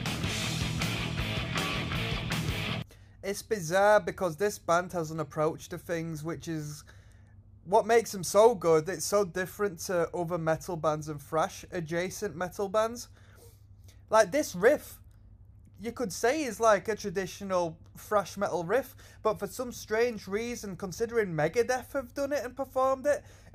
It's bizarre because this band has an approach to things which is what makes them so good, it's so different to other metal bands and thrash adjacent metal bands. Like this riff, you could say is like a traditional thrash metal riff, but for some strange reason, considering Megadeth have done it and performed it,